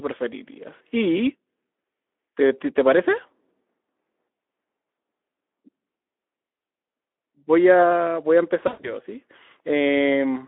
preferirías. ¿Y te te- te parece? Voy a, voy a empezar yo, ¿sí? Em,